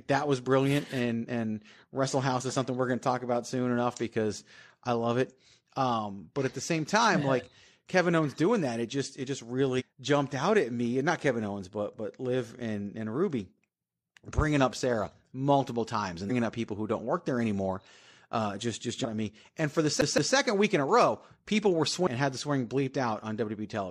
Like that was brilliant and and Wrestle House is something we're gonna talk about soon enough because I love it. Um, but at the same time, like Kevin Owens doing that, it just it just really jumped out at me. And not Kevin Owens, but but Liv and, and Ruby bringing up Sarah multiple times and bringing up people who don't work there anymore uh, just just at me. And for the second week in a row, people were swearing and had the swearing bleeped out on WWE television.